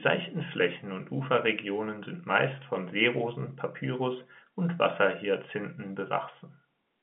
seichten Flächen und Uferregionen sind meist von Seerosen, Papyrus und Wasserhyazinthen bewachsen.